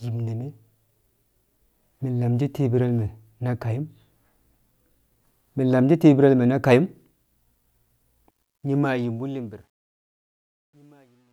a yim ne̱ me̱ mi̱ lam shi̱ ti̱i̱bi̱re̱ me̱ na kayu̱m mi̱ lam shi̱ ti̱i̱bi̱re̱ na kaƴu̱m nyi̱ maa yim wu̱ li̱mbi̱r nyi̱ maa yim